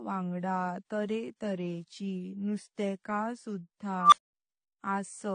वांगडा तरे तरे ची नुष्त्यका सुधा असात।